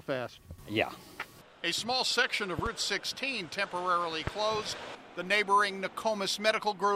fast. Yeah. A small section of Route 16 temporarily closed. The neighboring Nokomis Medical Group